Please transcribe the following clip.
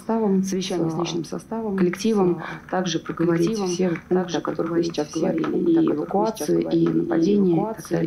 совещание с личным составом, с э, коллективом, также проговорить все пункты, о которых вы сейчас говорили, и эвакуацию,